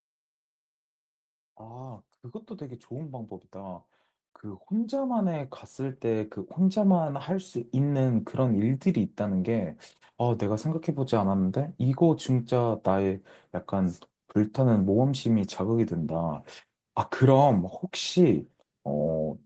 아, 그것도 되게 좋은 방법이다. 그 혼자만의 갔을 때 그 혼자만 할 수 있는 그런 일들이 있다는 게, 아, 내가 생각해보지 않았는데? 이거 진짜 나의 약간 불타는 모험심이 자극이 된다. 아, 그럼 혹시, 어,